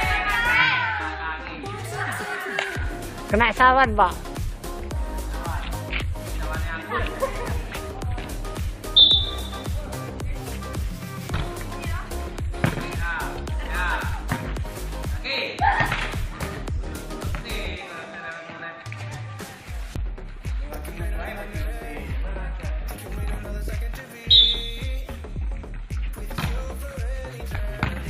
cái này sao ăn bỏ